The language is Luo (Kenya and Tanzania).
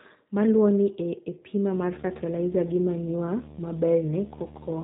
Maluoni e apima mar fertilize gi manure maber ne cocoa.